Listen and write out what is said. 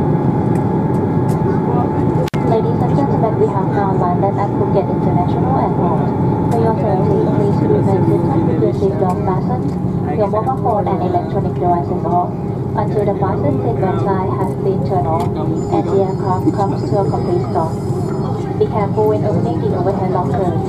strong fastened, your mobile phone and electronic devices off until the fasten seatbelt light has been turned on and the aircraft comes to a complete stop. Be careful when opening the overhead locker to